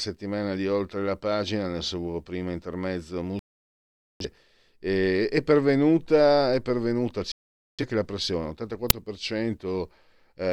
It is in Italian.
settimana di Oltre la Pagina nel suo primo intermezzo E, è, pervenuta, è pervenuta sia che la pressione, 84%